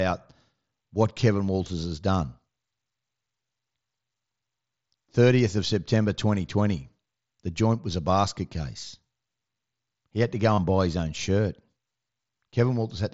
about what Kevin Walters has done. 30th of September 2020, the joint was a basket case. He had to go and buy his own shirt. Kevin Walters had